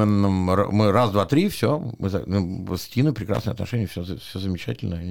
мы раз, два, три, все. Мы, ну, с Тиной прекрасные отношения, все, все замечательно,